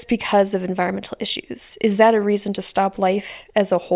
because of environmental issues? Is that a reason to stop life as a whole?